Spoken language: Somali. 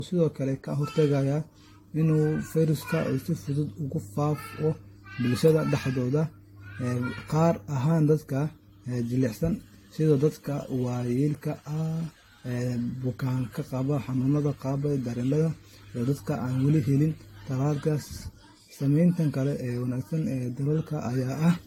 sidoo kale ka hortagaa in fayrasku si fudud ugu faafo bulshada dhexdeeda, gaar ahaan dadka jilicsan sida dadka waayeelka ah, bukaannada qaba xanuunnada daba dheeraaday, iyo dadka aan weli helin tallaalka. Saameynta kale ee wanaagsan ee tallaalka ayaa ah